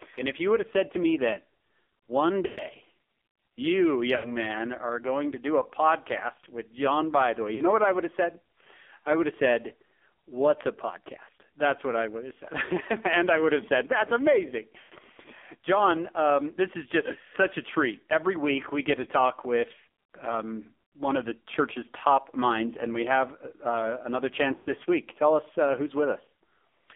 and if you would have said to me then, one day, you young man are going to do a podcast with John. By the way, know what I would have said? I would have said what's a podcast? That's what I would have said. and I would have said, that's amazing. John, um, this is just such a treat. Every week we get to talk with um, one of the church's top minds, and we have uh, another chance this week. Tell us uh, who's with us.